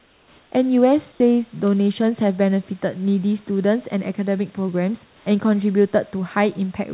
N U S says donations have benefited needy students and academic programmes and contributed to high impact